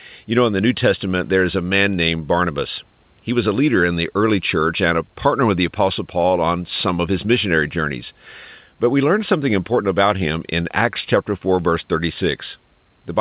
You know, in the New Testament, there is a man named Barnabas. He was a leader in the early church and a partner with the Apostle Paul on some of his missionary journeys. But we learn something important about him in Acts chapter 4 verse 36. The